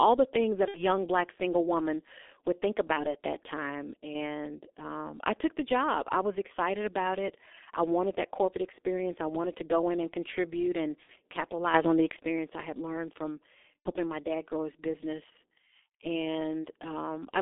all the things that young black single woman would think about at that time and um, i took the job i was excited about it i wanted that corporate experience i wanted to go in and contribute and capitalize on the experience i had learned from helping my dad grow his business and um, i